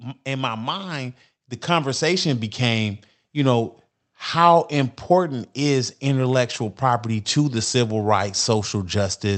in my mind, the conversation became, you know, how important is intellectual property to the civil rights, social justice,